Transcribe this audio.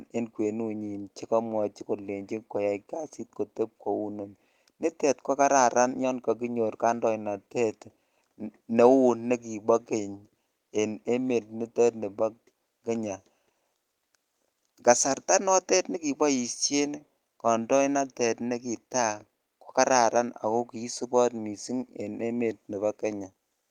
en kwenunuin akomwachi kolenji koteb kounoni nitet kokararan yangaginyir kandoinatet Neu Niko Keny en emet nitet Nebo Kenya kasarta notet nekibaishen kandoenatet kararan akokararan mising en emet